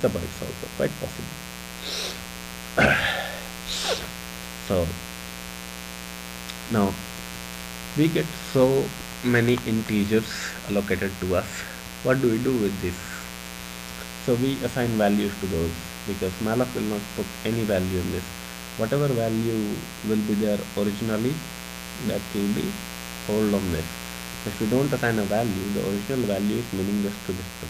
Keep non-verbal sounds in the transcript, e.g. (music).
exabytes also quite possible (coughs) so now we get so many integers allocated to us what do we do with this so we assign values to those because malloc will not put any value in this whatever value will be there originally that will be hold on this so if you don't assign a value the original value is meaningless to this